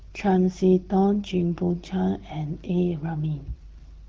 Chiam See Tong Jit Koon Ch'ng and A Ramli